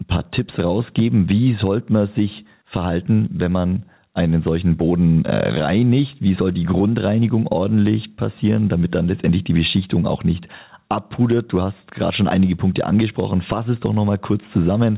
ein paar Tipps rausgeben? Wie sollte man sich verhalten, wenn man einen solchen Boden äh, reinigt? Wie soll die Grundreinigung ordentlich passieren, damit dann letztendlich die Beschichtung auch nicht abpudert? Du hast gerade schon einige Punkte angesprochen. Fass es doch nochmal kurz zusammen,